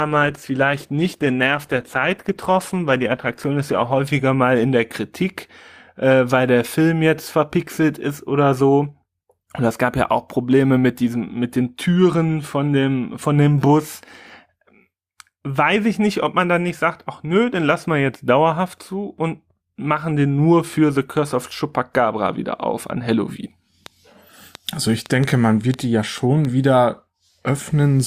damals vielleicht nicht den Nerv der Zeit getroffen, weil die Attraktion ist ja auch häufiger mal in der Kritik, äh, weil der Film jetzt verpixelt ist oder so. Und es gab ja auch Probleme mit diesem, mit den Türen von dem, von dem Bus. Weiß ich nicht, ob man dann nicht sagt, ach nö, den lassen wir jetzt dauerhaft zu und machen den nur für The Curse of Chupacabra wieder auf an Halloween. Also ich denke, man wird die ja schon wieder öffnen,